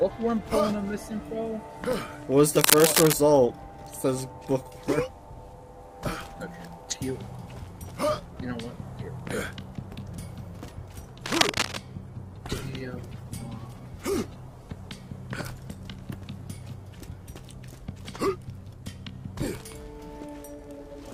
Bookworm pulling on this info? Was the first oh. result? Says Bookworm. Okay. You. You know what? Here.